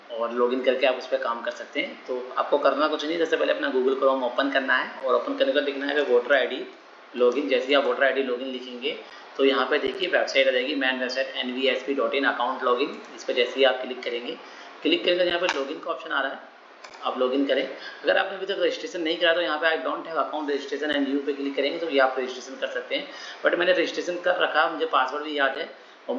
और लॉगिन करके आप उस पर काम कर सकते हैं तो आपको करना कुछ नहीं जैसे पहले अपना गूगल क्रोम ओपन करना है और ओपन करने का लिखना है वोटर लॉग इन जैसे ही आप वोटर लॉग इन लिखेंगे तो यहाँ पर देखिए वेबसाइट आ जाएगी main website N V S P dot in account login इस पर जैसे ही आप क्लिक करेंगे क्लिक करेंगे यहाँ पर लॉगिन का ऑप्शन आ रहा है आप लॉगिन करें अगर आपने अभी तक रजिस्ट्रेशन नहीं करा तो यहाँ पे I don't have account registration and you पे क्लिक करेंगे तो ये आप रजिस्ट्रेशन कर सकते हैं बट मैंने रजिस्ट्रेशन कर रखा मुझे पासवर्ड भी याद है और